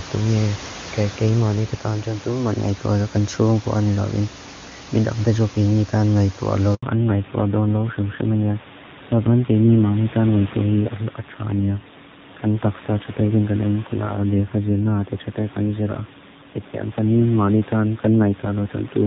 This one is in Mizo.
ngué ké ké ma nítuálau chántu ma ngaítuálau chántu chú ánku áni lauín. Bidánta chú ké nítan ngaítuálau án ngaítuádaun lau shum shumanyá. Kávan ké ní ma nítan ngaítuáhi áchániá. Kán táxá chátaikín kán án kulá án lé xá zírná átá chátaikán zírá. Héti án kán ma nítan kán ngaítuálau chántu